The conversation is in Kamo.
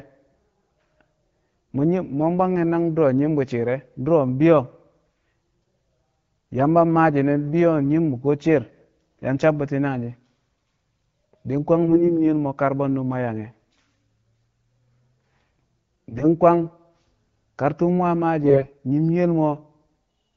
mu̱ nyi̱m mu̱ yang bwangki̱n nang du̱ro̱ nyi̱m bu̱ shi̱i̱r re̱, du̱ro̱ bi̱yo̱ Yamba maa shi̱ne̱ bi̱yo̱ nyi̱m bu̱ ko shi̱i̱r yang sabbu̱ti̱ nangshi̱. Di̱kwang mu̱ nyi̱m nyiyel mo̱ kar bwe̱ndu̱ mu̱ yang e̱, di̱kwang kar tu̱u̱ mu̱ yang maashi̱ e̱ nyi̱m nyiyel mo̱,